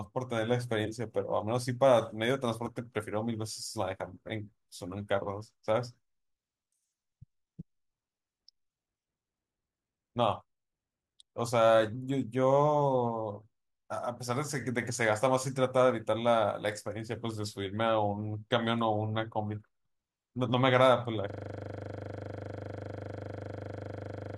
por tener la experiencia, pero al menos sí para medio de transporte prefiero mil veces manejar en, solo en carros, ¿sabes? No, o sea, yo, yo a a pesar de, se- de que se gasta más, sí trata de evitar la, la experiencia, pues, de subirme a un camión o una combi. No, no me agrada, pues, la